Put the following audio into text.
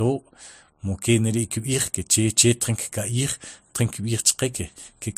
mu keneri kb'iij ke che che tjin kka'yij tjin kkb'iij chqe ke